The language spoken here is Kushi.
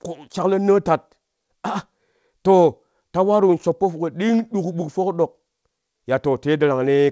shaklo naatat aa to ta waru shoppo tok ɗing ti ƙu ɓuk fok dok ya to le darangnee